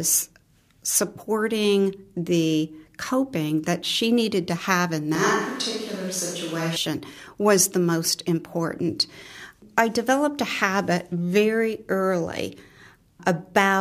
supporting the coping that she needed to have in that particular situation was the most important. I developed a habit very early about